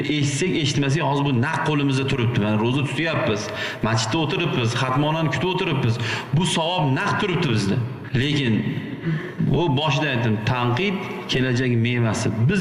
eshitsak, eshitmasak, hozir bu naq qo'limizda turibdi. Mana roza tutyapmiz, masjidda o'tiribmiz, xatmonani kutib o'tiribmiz. Bu savob naq turibdi bizda. Lekin bu boshida aytdim, tanqid kelajak mevasi. Biz